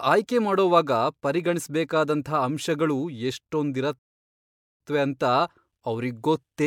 ಆಯ್ಕೆ ಮಾಡೋವಾಗ ಪರಿಗಣಿಸ್ಬೇಕಾದಂಥ ಅಂಶಗಳು ಎಷ್ಟೊಂದಿರತ್ವೆ ಅಂತ ಅವ್ರಿಗ್ ಗೊತ್ತೇ